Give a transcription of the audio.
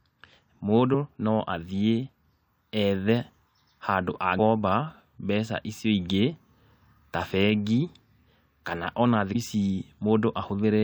mũndũ no athiĩ ethe handũ angĩkomba mbeca icio ingĩ ta bengi kana ona thikũ ici mũndũ ahũthĩre